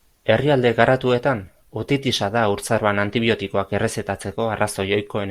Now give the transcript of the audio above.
Herrialde garatuetan, otitisa da haurtzaroan antibiotikoak errezetatzeko arrazoi